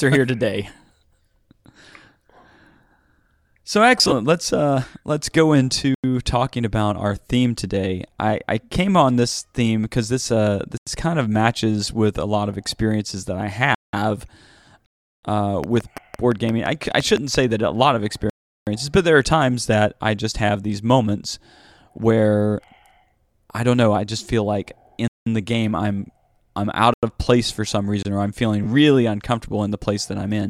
here today. So excellent. Let's uh, let's go into talking about our theme today. I, I came on this theme because this uh this kind of matches with a lot of experiences that I have uh, with board gaming. I, I shouldn't say that a lot of experiences, but there are times that I just have these moments where I don't know. I just feel like in the game I'm I'm out of place for some reason, or I'm feeling really uncomfortable in the place that I'm in